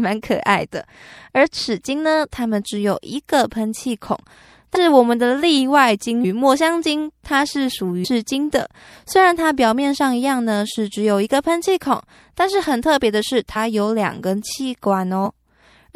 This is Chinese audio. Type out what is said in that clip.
蛮可爱的。而齿鲸呢，它们只有一个喷气孔。但是我们的例外鲸鱼墨香鲸，它是属于齿鲸的，虽然它表面上一样呢是只有一个喷气孔，但是很特别的是它有两根气管哦，而